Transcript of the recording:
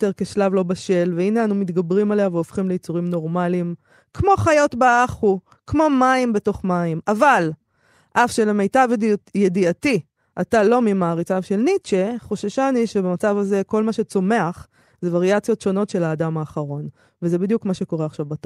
כשלב לא בשל, והנה אנו מתגברים עליה והופכים ליצורים נורמליים, כמו חיות באחו, כמו מים בתוך מים. אבל, אף שלמיטב ידיעתי, אתה לא ממעריציו של ניטשה, חוששני שבמצב הזה כל מה שצומח זה וריאציות שונות של האדם האחרון. וזה בדיוק מה שקורה עכשיו